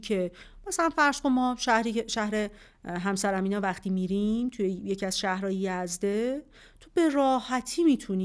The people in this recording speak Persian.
مثلا فرض کن ما شهری شهر همسر اینا وقتی میریم توی یکی از شهرهای یزده به راحتی میتونی